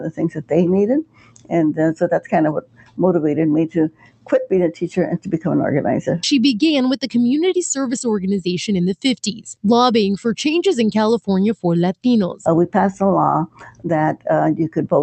the things that they needed. And uh, so that's kind of what motivated me to quit being a teacher and to become an organizer. She began with the community service organization in the 50s, lobbying for changes in California for Latinos. Uh, we passed a law that uh, you could vote